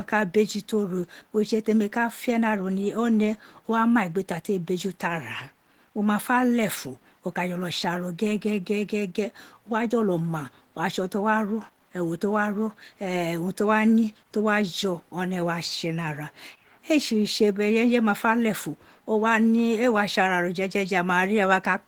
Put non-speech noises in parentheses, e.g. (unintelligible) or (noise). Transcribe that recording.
ka bejuto ro utse tene ka fe ni ara oniye, one wa magbe ta te bejuto ara, o ma fa lefun o ka tse ara ro (unintelligible) o wa jolo ma utso to wa ro ewu to wa ro (hesitation) uroh ti o wa ni to wa jo one wa tse ni ara, ee tse utse (unintelligible) one ma fe lefun ee wa tse ara ro (unintelligible) a ma rie a wa ka kpo